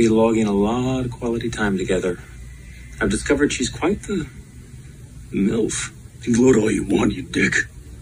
be logging a lot of quality time together. I've discovered she's quite the MILF. You can gloat all you want, you dick.